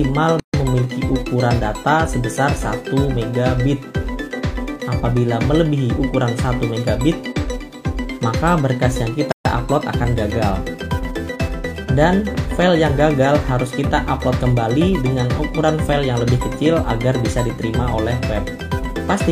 maksimal memiliki ukuran data sebesar 1 megabit. Apabila melebihi ukuran 1 megabit, maka berkas yang kita upload akan gagal dan file yang gagal harus kita upload kembali dengan ukuran file yang lebih kecil agar bisa diterima oleh web. Pastikan